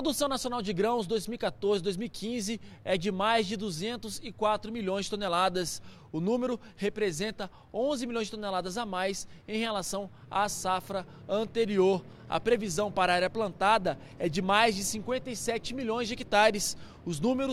produção nacional de grãos 2014-2015 é de mais de 204 milhões de toneladas. O número representa 11 milhões de toneladas a mais em relação à safra anterior. A previsão para a área plantada é de mais de 57 milhões de hectares. Os números